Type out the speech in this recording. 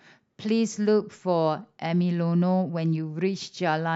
please look for Emiliano when you reach Jalan